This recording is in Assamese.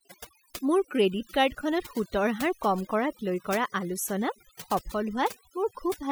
মোৰ ক্ৰেডিট কাৰ্ডখনত সুতৰ হাৰ কম কৰাক লৈ কৰা আলোচনা সফল হোৱাত মোৰ খুব